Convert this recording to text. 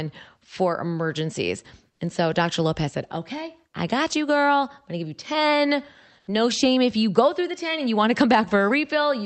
for emergencies. And so Dr. Lopez said, Okay, I got you, girl. I'm gonna give you 10. No shame if you go through the 10 and you wanna come back for a refill, you